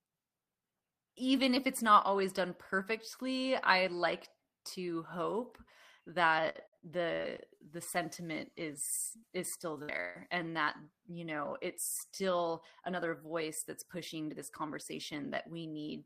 even if it's not always done perfectly, I like to hope that the the sentiment is is still there and that you know it's still another voice that's pushing to this conversation that we need